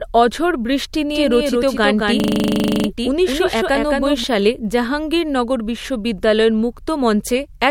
অঝোর বৃষ্টি নিয়ে রচিত গানটি ঊনিশশো একানব্বই সালে জাহাঙ্গীরনগর বিশ্ববিদ্যালয়ের মুক্তমঞ্চে